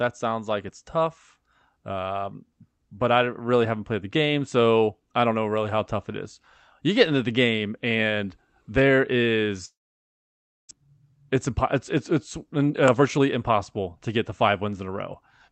That sounds like it's tough. Um, but I really haven't played the game, so I don't know really how tough it is. You get into the game, and there is it's impo- it's it's, it's uh, virtually impossible to get the five wins in a row